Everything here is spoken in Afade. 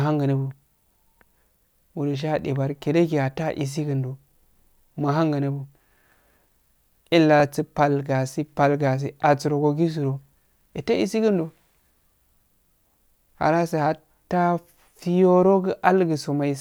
mahun ngunbu mahan ngunubu illasifalgasi sifallgasi asurogo gisudo ete isigundo halasuha hatta fiyo rogu alguma